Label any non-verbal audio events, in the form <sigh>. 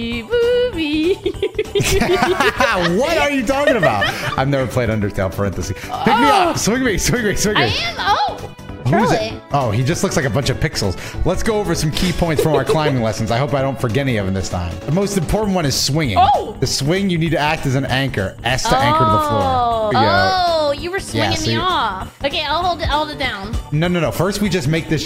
booby. <laughs> what are you talking about? I've never played Undertale. Parenthesis. Pick oh. me up. Oh. Swing me. Swing me. Swing me. I am. Oh. Oh, he just looks like a bunch of pixels. Let's go over some key points from our climbing <laughs> lessons. I hope I don't forget any of them this time. The most important one is swinging. Oh! The swing, you need to act as an anchor. S to oh. anchor to the floor. Oh. go. Oh, you were swinging yeah, so me off. Okay, I'll hold it. I'll hold it down. No, no, no. First, we just make this